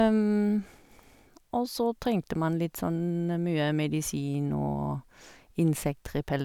Og så trengte man litt sånn mye medisin og insekt